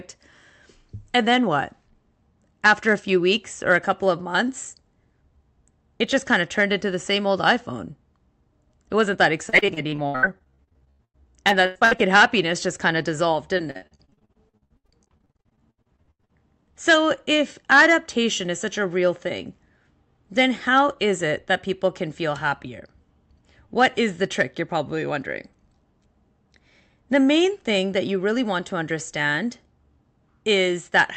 And then what? After a few weeks or a couple of months, it just kind of turned into the same old iPhone. It wasn't that exciting anymore. And that spike in happiness just kind of dissolved, didn't it? So, if adaptation is such a real thing, then how is it that people can feel happier? What is the trick, you're probably wondering? The main thing that you really want to understand is that